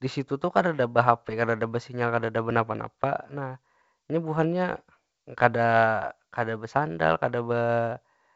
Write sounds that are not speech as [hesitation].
Di situ tu kadeda behape, kadeda besinyal, kadeda benapa- napa. Nah, ni buhannya kada besandal, kada [hesitation]